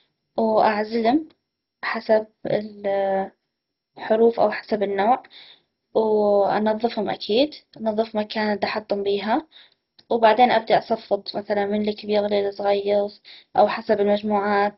واعزلم حسب الحروف او حسب النوع وانظفم اكيد انظف المكان الدحطم بيها وبعدين ابدي اصفط مثلا من الكبيغ لي الزغيغ او حسب المجموعات